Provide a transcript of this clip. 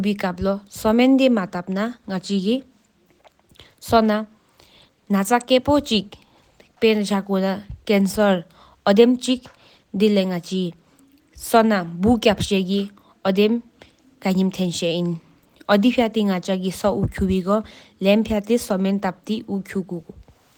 གཡ་པས་སོ་ཟ་ག་གི་སོ་ཨུ་ཁྱུ་བི་གི་ལེམ་འབྲས་ར་སོ་ཨུ་ཁྱུ་སྒོ་གོ་བཞན།